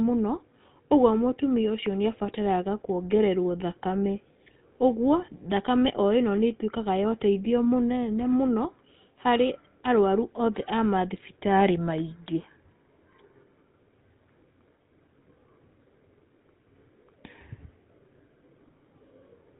mũno, ũguo mũtumia ũcio nĩabataraga kuongererwo thakame, ũguo, thakame ĩno nĩtuĩkaga ya ũteithio mũnene mũno harĩ arwaru a mathibitarĩ maingĩ.